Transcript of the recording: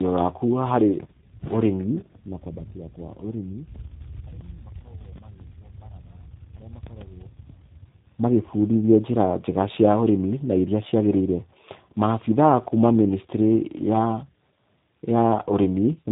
waku wa harĩ ũrĩmi na kwambatia kwa ũrĩmi, arĩmi nĩ makoragwo magĩtwo baratha harĩa makoragwo magĩbundithio njĩra njega cia ũrĩmi na iria ciagĩrĩire. Maabitha kuma mĩnĩcitĩrĩ ya ũrĩmi nĩ